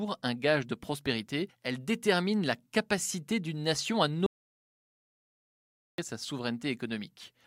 un gage de prospérité. Elle détermine la capacité d'une nation à nourrir sa souveraineté économique.